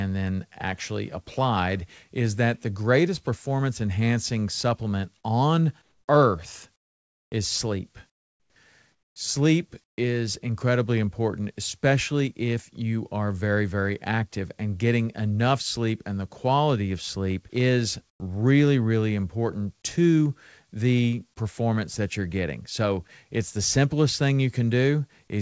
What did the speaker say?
and then actually applied is that the greatest performance enhancing supplement on earth is sleep. Sleep is incredibly important, especially if you are very, very active. And getting enough sleep and the quality of sleep is really, really important to the performance that you're getting. So it's the simplest thing you can do is